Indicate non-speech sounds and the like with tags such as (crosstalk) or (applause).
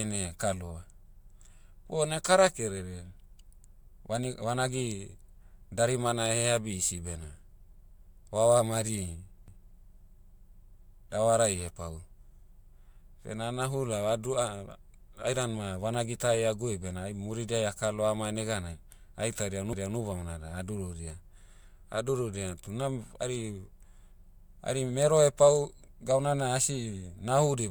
baine kaloa. Ona (hesitation) kara kerere, vani- vanagi, darimana eheabi isi bena, vava madi, davarai (hesitation) pau. Bena a'nahu lao aduava- ai dan ma vanagi tai a'gui bena ai muridiai akalo ama neganai, aitadia unu bamona da a'durudia. A'durudia toh na- hari- hari mero (hesitation) pau, gauna na asi nahu